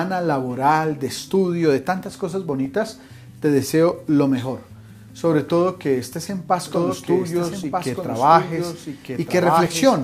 laboral, de estudio, de tantas cosas bonitas, te deseo lo mejor. Sobre todo que estés en paz con los tuyos y que trabajes y que reflexiones.